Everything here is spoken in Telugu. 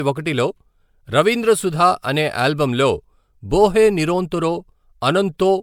ఒకటిలో రవీంద్ర సుధ అనే ఆల్బమ్ లో 'బోహే నిరోంతోరో ఆనంతో